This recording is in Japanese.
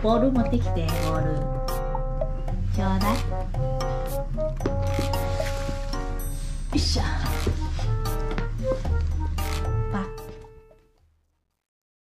ボール持ってきてボールちょうだいよいしょ